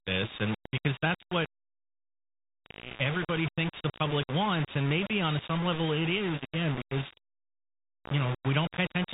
this and because that's what everybody thinks the public wants and maybe on some level it is again because you know we don't pay attention